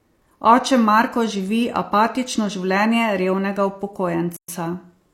Oče Marko živi apatično življenje revnega upokojenca.